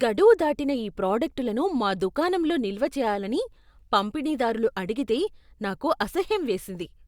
గడువు దాటిన ఈ ప్రాడక్టులను మా దుకాణంలో నిల్వ చేయాలని పంపిణీదారులు అడిగితే నాకు అసహ్యం వేసింది.